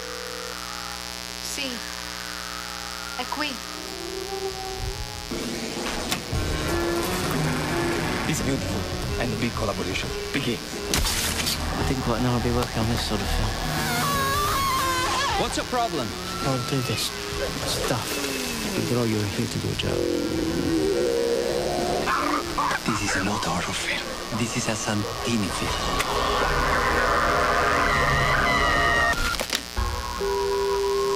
Sì, è qui. It's beautiful and a big collaboration begins. I didn't quite know I'd be working on this sort of film. What's your problem? I'll do this stuff. After all, you're here to do a job. This is not a horror film. This is a Santini film.